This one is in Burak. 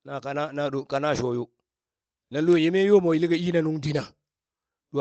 na kana na ɗo kana shoyo nanlo yeme yo mo yilka ii na nuŋ dina, ɗwa